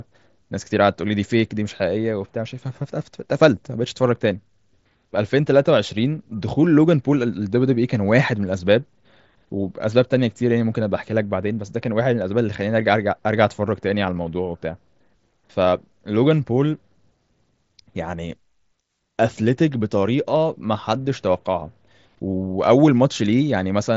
ناس كتير قعدت تقول لي دي فيك دي مش حقيقيه وبتاع مش عارف فف- فف- اتقفلت ما بقتش اتفرج تاني في 2023 دخول لوجان بول الدبليو دبليو اي كان واحد من الاسباب وباسباب تانية كتير يعني ممكن ابقى احكي لك بعدين بس ده كان واحد من الاسباب اللي خلاني ارجع ارجع ارجع اتفرج تاني على الموضوع وبتاع فلوجان بول يعني اثليتيك بطريقه ما حدش توقعها واول ماتش ليه يعني مثلا